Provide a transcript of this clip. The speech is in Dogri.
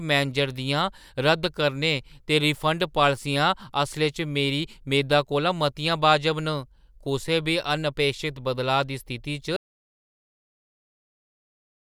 मैनेजर दियां रद्द करने ते रिफंड पालसियां असलै च मेरी मेदा कोला मतियां वाजब न। कुसै बी अनअपेक्षत बदलाऽ दी स्थिति च